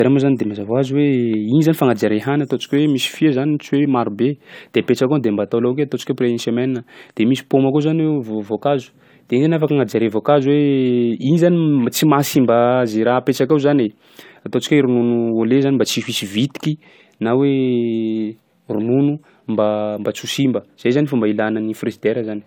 moa zany de mazava hoazy hoe igny zany fagnajaria hany ataontsika hoe misy fia zany ohatsy hoe marobe de apetsaky ao de mba atao laoky ataontsika hoe après une semaine de misy paoma koa zany ao vo- voankazo, de igny afaky agnajariva voankazo hoe igny zany tsy mahasimba zay raha apetsaky ao zany e, ataontsika hoe ronono au lait zany mba tsy ho hisy vitiky na hoe ronono mba mba tsy ho simba. Zay zany fomba ilana ny frizidera zany.